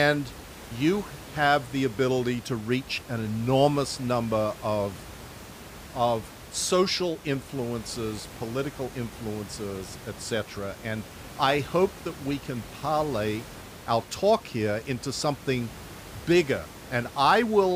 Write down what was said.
and you have the ability to reach an enormous number of of social influences, political influences, etc. And I hope that we can parlay our talk here into something bigger. And I will